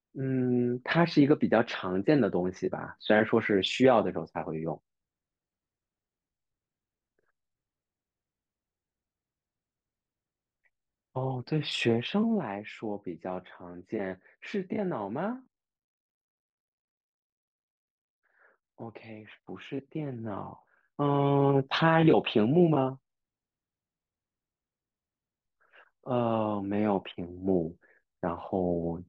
嗯，它是一个比较常见的东西吧，虽然说是需要的时候才会用。哦，对学生来说比较常见，是电脑吗？OK，不是电脑。嗯，它有屏幕吗？呃，没有屏幕，然后